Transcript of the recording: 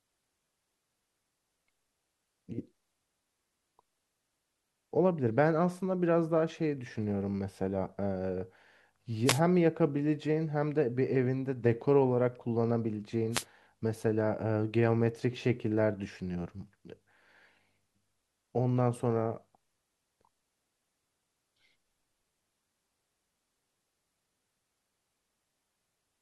Y- Olabilir. Ben aslında biraz daha şey düşünüyorum mesela eee, y- hem yakabileceğin hem de bir evinde dekor olarak kullanabileceğin mesela eee, geometrik şekiller düşünüyorum. Ondan sonra